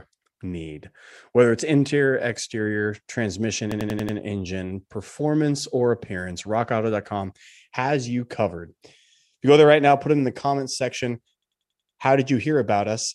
need. Whether it's interior, exterior, transmission, engine, performance, or appearance, rockauto.com has you covered. If you go there right now, put it in the comments section. How did you hear about us?